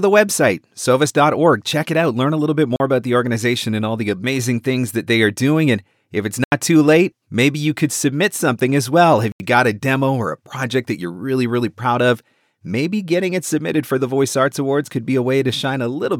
the website, sovas.org, check it out, learn a little bit more about the organization and all the amazing things that they are doing. And if it's not too late, maybe you could submit something as well. Have got a demo or a project that you're really, really proud of? Maybe getting it submitted for the Voice Arts Awards could be a way to shine a little